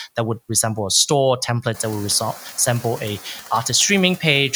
that would resemble a store, templates that would resemble a artist streaming page